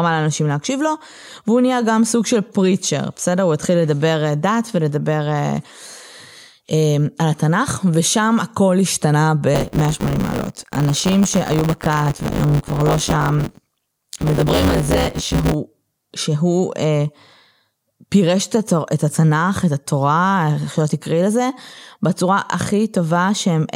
לאנשים להקשיב לו, והוא נהיה גם סוג של פריצ'ר, בסדר? הוא התחיל לדבר דת ולדבר על התנ"ך, ושם הכל השתנה ב-180 מעלות. אנשים שהיו בכת והיום הם כבר לא שם, מדברים על זה שהוא, שהוא אה, פירש את, התור, את התנ"ך, את התורה, איך שלא תקראי לזה, בצורה הכי טובה שהם